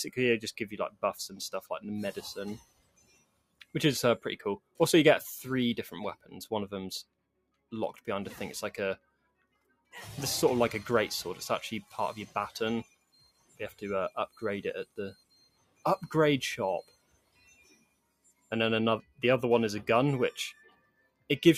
basically, they just give you like buffs and stuff like medicine, which is uh, pretty cool. Also, you get three different weapons. One of them's locked behind a thing. It's like a this is sort of like a great sword. It's actually part of your baton. You have to uh, upgrade it at the upgrade shop. And then another, the other one is a gun, which it gives